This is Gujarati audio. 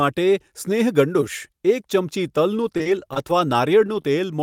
માટે સ્નેહગંડૂશ એક ચમચી તલનું તેલ અથવા નારિયેળનું તેલ